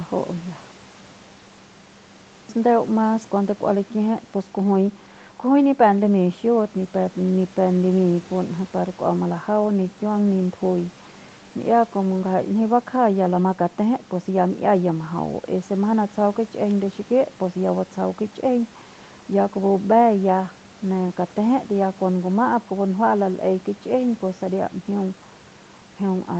laju'u ya. Pus ndeu mas cuando kua likijit pus kujui kujui ni pe limiñ xut ni pep ni pep limiñ punje par kua malajau ni kiuang ni ndujui mi'ia komo nji bakja ya lama katejet pus ya mi'ia ya majau y si mjang natsjau kichjiñ ne xiki pus ya batsjau kichjiñ ya kupu mbe ya ne katejet ya kon nguma'ap punjuail lal'ei kich'ijiñ pus saria mjiung njiung